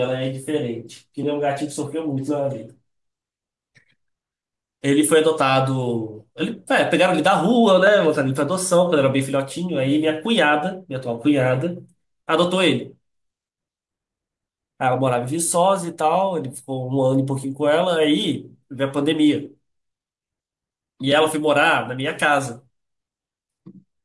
ela é diferente, porque ele é um gatinho que sofreu muito na vida. Ele foi adotado. Ele, é, pegaram ele da rua, né? Botaram ele pra adoção, quando era bem filhotinho. Aí minha cunhada, minha atual cunhada, adotou ele. Aí Ela morava em Viçosa e tal, ele ficou um ano e pouquinho com ela, aí veio a pandemia. E ela foi morar na minha casa,